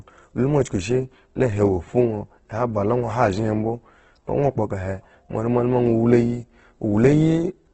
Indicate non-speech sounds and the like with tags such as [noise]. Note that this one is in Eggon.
ŋwo lu ma chukushi a hi awo abhu nwo aba la ŋwo han azhen hi mbo a ŋwo kpo kahe [unintelligible] ma ŋwo wliya owliya